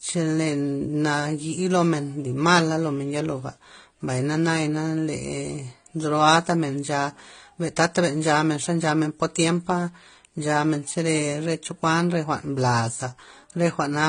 chele nayii lomen nly mala lomen ye loba', mbay na nayana le nzo roata men ncha benta'ta ben nchamen ye nchamen po'a tiempa', nchamen chele re chokuan jwa'n mblaza', re jwa'na